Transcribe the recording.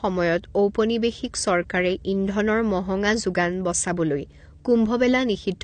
সময়ত ঔপনিৱেশিক চৰকাৰে ইন্ধনৰ মহঙা যোগান বচাবলৈ কুম্ভমেলা নিষিদ্ধ